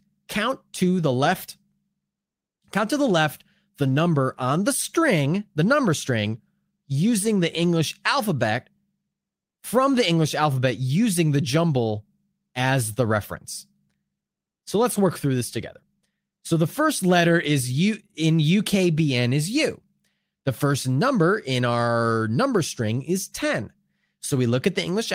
count to the left. Count to the left the number on the string, the number string, using the English alphabet from the English alphabet using the jumble as the reference. So let's work through this together. So the first letter is U in UKBN is U. The first number in our number string is 10. So we look at the English